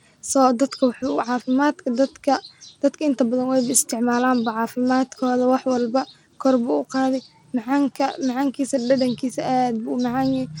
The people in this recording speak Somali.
so dadka wuxuu cafimaadka dadka, dadka inta badan wayba isticmaalan, cafimaadkoda wax walba kor bu uqaadi, macaankisa, dhadhankisa aad bu umacaan yehe